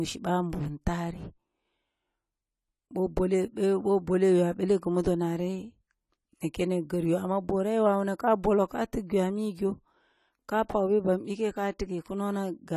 mushi ɓamburum tare, boh bole ɓoh beleyo a bele gumudonari nak ere garyo amma bora ya wawuna ka bolo kka tiggi a migyo ka pagyo bam kpiken ka tigi ki nona